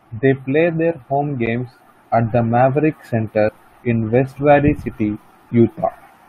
They play their home games at the Maverik Center in West Valley City, Utah.